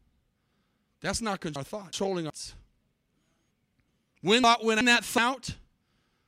That's not controlling our thoughts. When that thought went out,